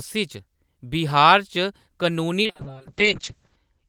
अस्सी च बिहार च कनूनी अदालतें च